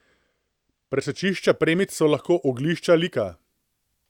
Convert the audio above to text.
Presečišča premic so lahko oglišča lika.